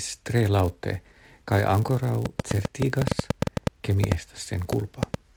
tre laŭte kaj ankoraŭ certigas, ke mi estas senkulpa.